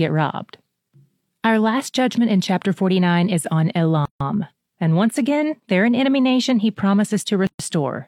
get robbed. Our last judgment in chapter 49 is on Elam. And once again, they're an enemy nation he promises to restore.